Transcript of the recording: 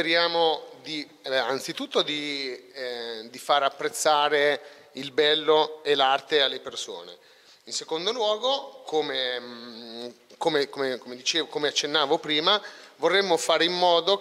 speriamo di, eh, anzitutto di, eh, di, far apprezzare il bello e l'arte alle persone. In secondo luogo, come, mm, come, come, dicevo, come accennavo prima, vorremmo fare in modo